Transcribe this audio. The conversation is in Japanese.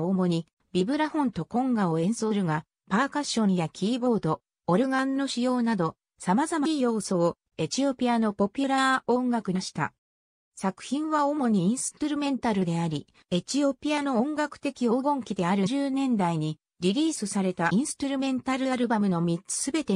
主にビブラフォンとコンガを演奏るが、パーカッションやキーボード、オルガンの使用など様々しい要素をエチオピアのポピュラー音楽にらした。作品は主にインストゥルメンタルであり、エチオピアの音楽的黄金期である70年代にリリースされたインストゥルメンタルアルバムの3つすべて